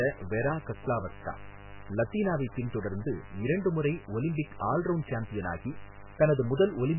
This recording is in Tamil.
வெரா கஸ்லாவஸ்கா, லத்தீனாவைப் பின்தொடர்ந்து இரண்டு முறை ஒலிம்பிக் ஆல் அரவுண்ட் சாம்பியனாகி, தனது முதல்